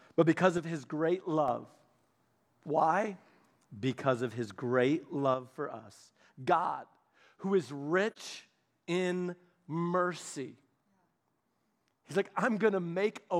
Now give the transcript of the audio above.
But because of his great love, why? Because of his great love for us. God, who is rich in mercy, He's like, I'm going to make a